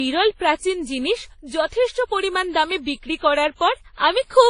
বিরল প্রাচীন জিনিস যথেষ্ট পরিমাণ দামে বিক্রি করার পর আমি খুব